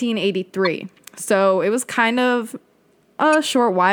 1983. So it was kind of a short while